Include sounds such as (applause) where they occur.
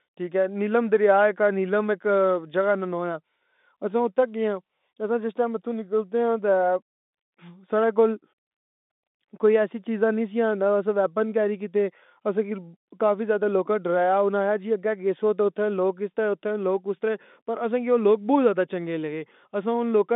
ٹھیک اے نیلم دریا اک نیلم اک جگہ نہ ناں اے اساں اتے گیا ں اساں جس ٹیم اُتو ں نکلتے آں تے (noise) ساڑے کول کوئی ایسی چیز نی سیاں نہ اسیں ویپن کیری کِتے اسیں کی کافی زیادہ لوکا ں ڈرایا انیں آخیہ جی اگے گیسو تے اتھے لوک اِس طرے اتھے لوک اُس طرے پر اساں کی او لوک بوں زیادہ چنگے لگے اساں او لوکیں